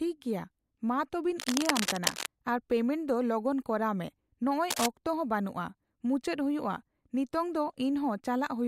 ᱴᱷᱤᱠᱜᱮᱭᱟ ᱢᱟᱛᱚᱵᱮᱧ ᱤᱭᱟᱹ ᱟᱢ ᱠᱟᱱᱟ ᱟᱨ ᱯᱮᱢᱮᱴ ᱫᱚ ᱞᱚᱜᱚᱱ ᱠᱚᱨᱟᱣ ᱢᱮ ᱱᱚᱜᱚᱭ ᱚᱠᱛᱚᱦᱚᱸ ᱵᱟᱹᱱᱩᱜ ᱟ ᱢᱩᱪᱟᱹᱫ ᱦᱩᱭᱩᱜ ᱟ ᱱᱤᱛᱚᱝ ᱫᱚ ᱤᱧᱦᱚᱸ ᱪᱟᱞᱟᱜ